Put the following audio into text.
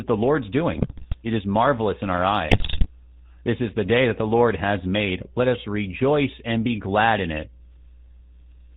is the Lord's doing. It is marvelous in our eyes. This is the day that the Lord has made. Let us rejoice and be glad in it.